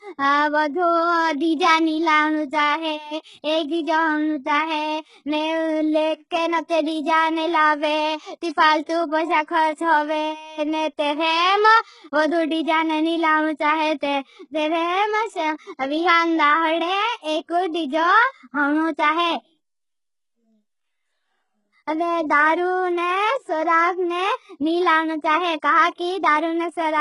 बदू दीज़ा नी लावनु चाहे। एक दीज़ो होनु चाहे ने लेके नते दीज़ा ने लावे। ती फाल्तू पस्या खर्ष होगे। ने तेहेम बदू दीज़ा ने नी लावनु चाहे। तेहेम विहां दाहरे एक दीज़ो होनु चाहे दारू ने सराब ने नी लावनु चाहे। कहा कि दारू ने सराब